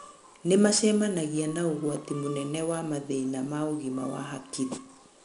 Nĩ macemanagia na ũgwati mũnene wa mathĩna ma ũgima wa hakiri.